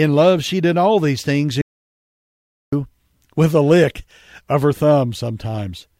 In love, she did all these things, you with a lick of her thumb sometimes.